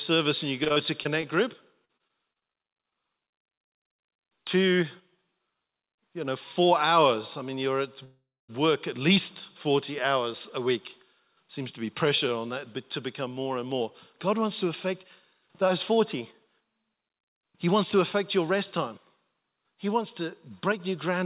service and you go to Connect Group. Two, you know, four hours. I mean, you're at work at least 40 hours a week. Seems to be pressure on that to become more and more. God wants to affect that 40. He wants to affect your rest time. He wants to break new ground